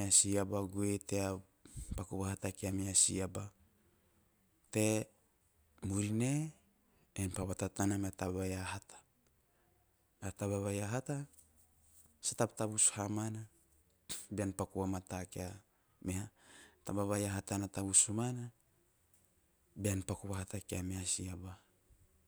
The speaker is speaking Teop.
si aba, goe tea paku vahata nea meha si aba te murine ean pa vatatana me a taba vai a hata. A taba vai a hata sa tavtavus ha mana beam paku vamata kia meha, a taba vai a hata na tavus mana bean paku vahata kia meha si aba,